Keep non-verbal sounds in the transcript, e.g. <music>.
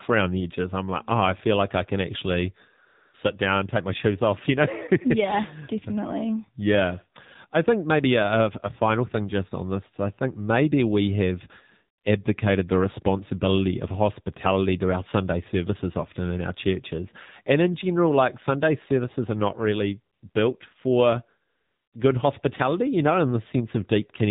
around the edges, I'm like, oh, I feel like I can actually sit down, take my <laughs> shoes off, you know? yeah, <laughs> definitely. Yeah. I think maybe a, a final thing just on this, I think maybe we have abdicated the responsibility of hospitality to our Sunday services often in our churches. And in general, like Sunday services are not really built for good hospitality, you know, in the sense of deep